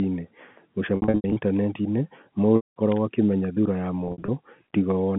Gũcemania intanetinĩ mũndũ ndakoragwo akĩmenya thũra ya mũndũ tiga